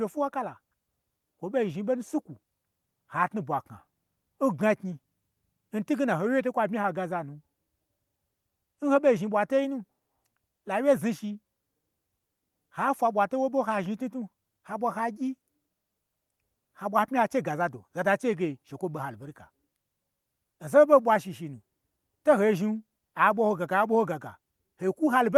fye fwuwa kala, kwo ɓo zhni ɓo nu sukwu ha tnu bwa kna, n gna knyi, n twuge na, o ho wye wyei to kwa bmya na gaza nu n ho ɓo zhni ɓwa toi nu la wye zni shi ha fwa ɓwato wo ɓo ha zhni tnutnu, ha ɓwa ha gyi, ha ɓwa ha pmyi ha chega zado, oza chi hoge she kwo ɓo ha ana berika, n sai n ho ɓo ɓwa shishi nu, to ho zhnin, a ɓwa ho ga ga, a ɓwa ho gaga, ho kwu ho anaberika